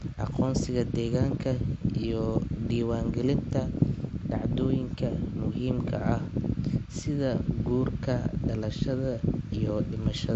aqoonsiga deegaanka, iyo diiwaangelinta dhacdooyinka muhiimka ah sida guurka, dhalashada iyo dhimashada.